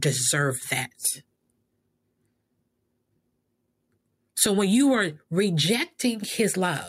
deserve that. So when you are rejecting his love